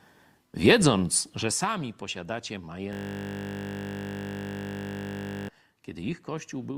wiedząc, że sami posiadacie majętność Kiedy ich kościół był